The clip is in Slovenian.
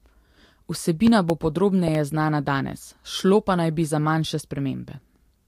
Vsebina bo podrobneje znana danes, šlo pa naj bi za manjše spremembe.